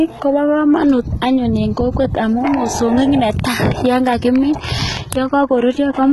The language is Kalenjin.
kobo komonut anyun en kokwet amun mosong'ik netai yon kagimin, yon kogoruryo